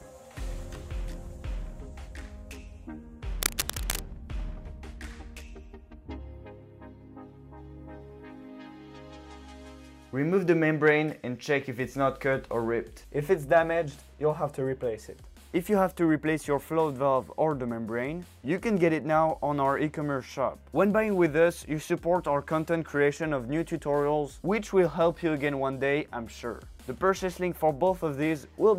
Remove the membrane and check if it's not cut or ripped. If it's damaged, you'll have to replace it. If you have to replace your float valve or the membrane, you can get it now on our e-commerce shop. When buying with us, you support our content creation of new tutorials, which will help you again one day, I'm sure. The purchase link for both of these will